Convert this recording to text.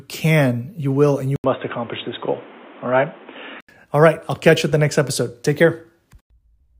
can, you will, and you must accomplish this goal. All right, all right. I'll catch you at the next episode. Take care.